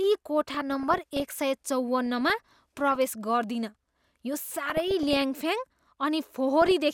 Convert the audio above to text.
कोठा नम्बर एक सय चौवन्नमा प्रवेश गर्दिनँ, यो साह्रै ल्याङफ्याङ अनि फोहोरी